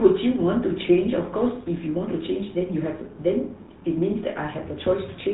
would you want to change of course if you want to change then you have then it means that I have a choice to